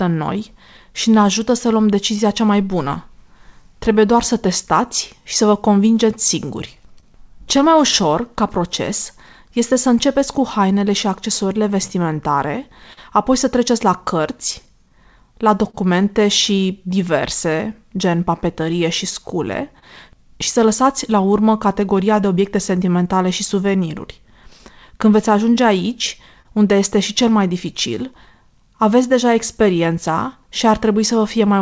în noi și ne ajută să luăm decizia cea mai bună. Trebuie doar să testați și să vă convingeți singuri. Cel mai ușor, ca proces, este să începeți cu hainele și accesorile vestimentare, apoi să treceți la cărți, la documente și diverse, gen papetărie și scule, și să lăsați la urmă categoria de obiecte sentimentale și suveniruri. Când veți ajunge aici, unde este și cel mai dificil, aveți deja experiența și ar trebui să vă fie mai